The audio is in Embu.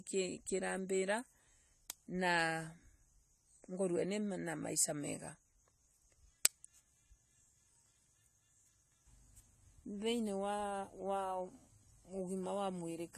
kirambira na ngorwe nina maisha mega. thiini wa maisha mega